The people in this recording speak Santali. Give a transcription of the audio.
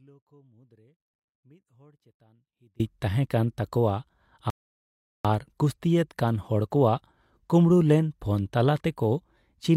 ᱛᱤᱨᱞᱟᱹ ᱦᱤᱫᱤᱡ ᱛᱟᱦᱮᱸᱠᱟᱱ ᱛᱟᱠᱚᱣᱟ ᱟᱨ ᱠᱩᱥᱛᱤᱭᱮᱫ ᱠᱟᱱ ᱦᱚᱲ ᱠᱚᱣᱟᱜ ᱠᱳᱵᱽᱲᱳ ᱞᱮᱱ ᱯᱷᱳᱱ ᱛᱟᱞᱟ ᱛᱮᱠᱚ